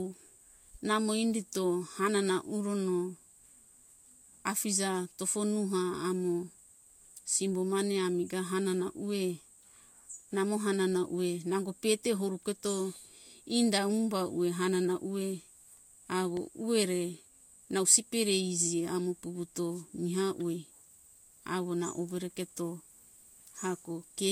namo indito hanana urono afija tofo nuha amo simbo mane ami ga hanana ue namo hanana ue nango pete huruketo enda umba ue hanana ue avo uere nau sipere iji amo puvuto miha ue avo nau umbari keto ehako keri